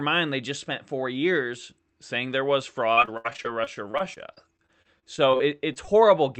mind, they just spent four years saying there was fraud, Russia, Russia, Russia. So it, it's horrible